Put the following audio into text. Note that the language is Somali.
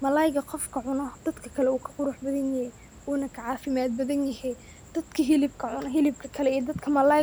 malayga Qoofka cuunoh dadkali wuu ka quruxbathanyahay wuu na ka cafimad bahanyahay, dadka helibka cuunoh iyo dadka malayanga